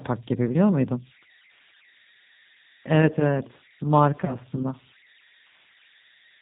Selpak gibi biliyor muydun? Evet evet marka aslında.